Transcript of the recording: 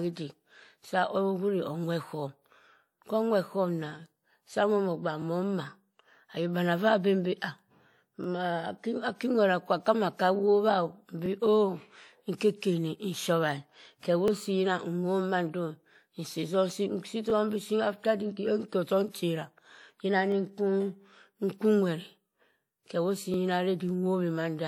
idik sah ohuri onwert ghom. Soh onwort ghom na, sa moh ano gbak moh mah. Ayok bani affa benbi ah. akah nwert akwa. kha ma kah wobha o? Mbi oh nki ken insobha e ghe wosi yina nwob mando. nsii isom bishit af for sii nka osom nchera, yina ni nkwu nwert e. Hewosi dah arem di yina nwob manda